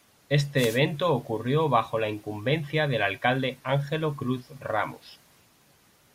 Este evento ocurrió bajo la incumbencia del Alcalde Ángelo Cruz Ramos.